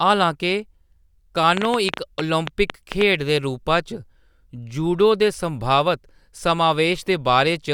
हालांके, कानो इक ओलंपिक खेढ दे रूपा च जूडो दे संभावत समावेश दे बारे